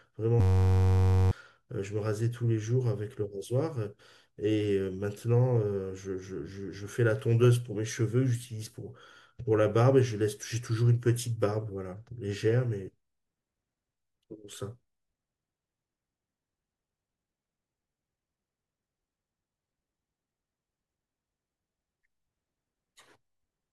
vraiment euh, je me rasais tous les jours avec le rasoir. euh, Et euh, maintenant, euh, je, je- je- je fais la tondeuse pour mes cheveux que j'utilise pour, pour la barbe, je laisse, j'ai toujours une petite barbe, voilà, légère, mais bon, ça.